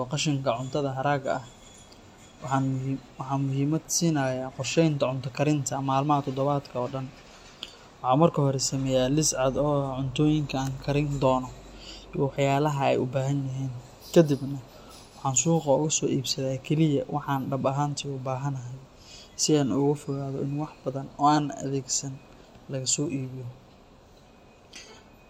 qashinka cuntada haragga ah, waxaan muhiimad siinayaa qorsheynta cunto karinta maalmaha toddobaadka oo dhan. Waxaan marka hore sameeyaa liis cad oo ah cuntooyinka aan karin doono iyo walxaha ay u baahan yihiin. Kadibna waxaan suuqa uga soo iibsadaa kaliya waxa aan dhab ahaantii u baahanahay, si aan uga fogaado in wax badan oo aanan adeegsan laga soo iibiyo.